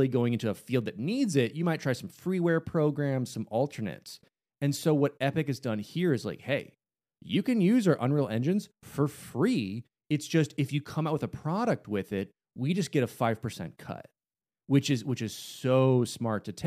going into a field that needs it, you might try some freeware programs, some alternates. And so, what Epic has done here is like, hey, you can use our Unreal Engines for free. It's just if you come out with a product with it, we just get a 5% cut, which is which is so smart to